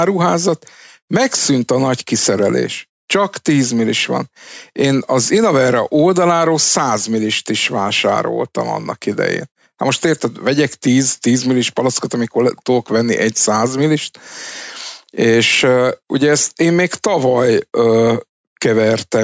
áruházat, megszűnt a nagy kiszerelés. Csak 10 millis van. Én az Inavera oldaláról 100 millist is vásároltam annak idején. Hát most érted, vegyek 10, 10 millis palackot, amikor tudok venni egy 100 millist, és uh, ugye ezt én még tavaly uh, kevertem